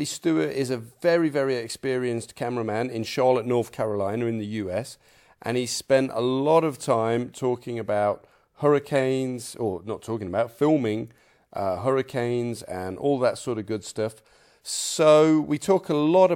Stewart is a very, very experienced cameraman in Charlotte, North Carolina, in the US, and he spent a lot of time talking about hurricanes, or not talking about, filming uh, hurricanes and all that sort of good stuff. So, we talk a lot